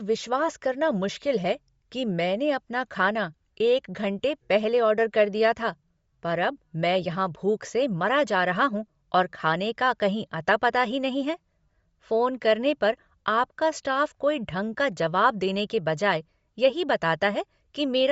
विश्वास करना मुश्किल है कि मैंने अपना खाना एक घंटे पहले ऑर्डर कर दिया था, पर अब मैं यहाँ भूख से मरा जा रहा हूँ और खाने का कहीं अता पता ही नहीं है। फोन करने पर आपका स्टाफ कोई ढंग का जवाब देने के बजाय यही बताता है कि मेरा